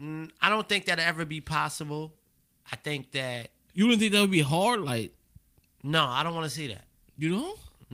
I don't think that'll ever be possible. I think that you didn't think that would be hard. Like, no, I don't want to see that. You know?